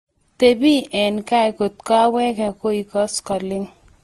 Tepi eng' kaa ngot aweke koi koskoling'.